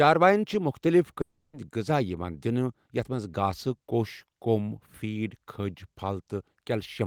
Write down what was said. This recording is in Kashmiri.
چارواین چھِ مختلف ہٕنٛدۍ غذا یِوان دِنہٕ یتھ منٛز گاسہٕ کوٚش کۄم فیٖڈ کھٔج پھل تہٕ کٮ۪لشیم